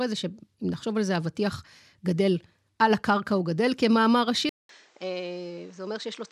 זה שאם נחשוב על זה, אבטיח גדל על הקרקע, הוא גדל כמאמר השיר, אה, זה אומר שיש לו